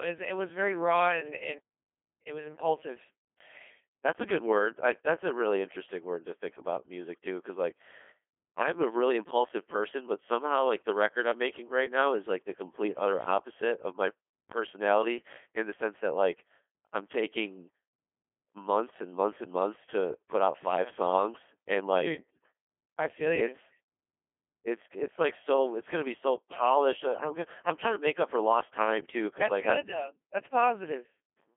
was it was very raw and, and it was impulsive. That's a good word. Like that's a really interesting word to think about music too, because like I'm a really impulsive person, but somehow like the record I'm making right now is like the complete utter opposite of my personality in the sense that like I'm taking months and months and months to put out five yeah. songs and like Dude, I feel you. It's it's it's like so it's gonna be so polished. I'm, I'm trying to make up for lost time too because like good I'm, though. That's positive.